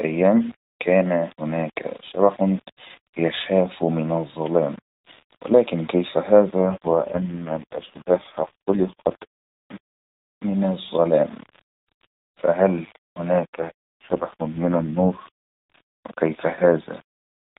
الأيام كان هناك شبح يخاف من الظلام ولكن كيف هذا هو ان الأشباح خلقت من الظلام فهل هناك شبح من النور وكيف هذا